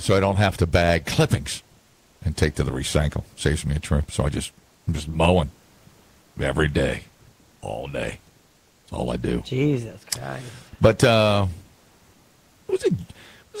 so I don't have to bag clippings and take to the recycle. Saves me a trip. So I just I'm just mowing every day, all day. That's all I do. Jesus Christ. But uh, it was a it was